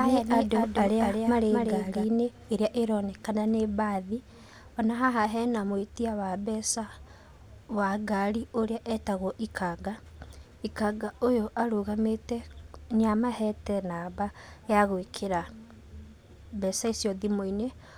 Aya nĩ Andũ arĩa marĩ ngarinĩ, ĩrĩa ĩronekana nĩ mbathi. Ona haha hena mwĩtia wa mbeca wa ngari, ũrĩa etagwo ikanga. Ikanga ũyũ arũgamĩte, nĩamahete namba ya gwĩkĩra mbeca icio thimũ-inĩ,